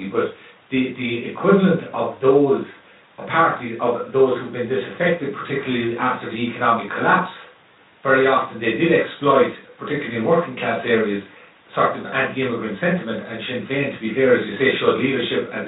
but the the equivalent of those a party of those who've been disaffected, particularly after the economic collapse, very often they did exploit, particularly in working class areas, sort of anti-immigrant sentiment and Sinn Féin to be fair as you say showed leadership and